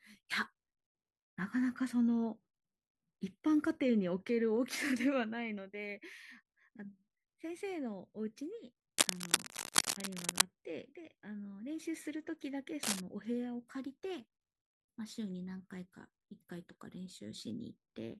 いや、なかなかその、一般家庭における大きさではないので、あの先生のお家に、あの、マリンバがあって、で、あの、練習するときだけ、その、お部屋を借りて、まあ、週に何回か、1回とか練習しに行って、